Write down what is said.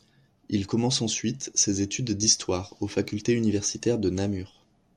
Il commence ensuite ses études d’histoire aux facultés universitaires de Namur.